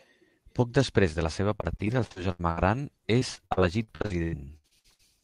Poc després de la seva partida, el seu germà gran és elegit president.